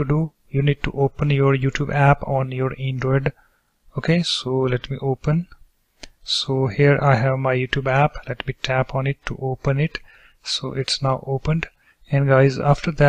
do, you need to open your YouTube app on your Android. Okay, so let me open. So here I have my YouTube app. Let me tap on it to open it. So it's now opened and guys after that